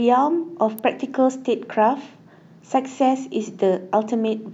realm of practical statecraft success is the ultimate